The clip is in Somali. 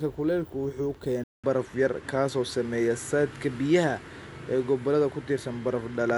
kulaylku wuxuu keenaa baraf yar, kaas oo saameeya saadka biyaha ee gobolada ku tiirsan baraf